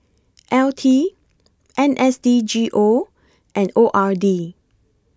L T N S D G O and O R D